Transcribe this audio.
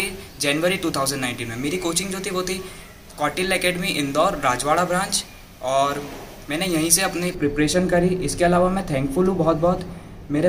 थी जनवरी 2019 में मेरी कोचिंग जो थी वो थी कौटिल्य अकेडमी इंदौर राजवाड़ा ब्रांच और मैंने यहीं से अपनी प्रिपरेशन करी इसके अलावा मैं थैंकफुल हूँ बहुत बहुत मेरे